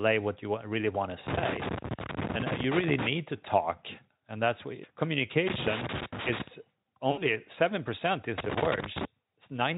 what you really want to say and uh, you really need to talk and that's what communication is only 7% is the words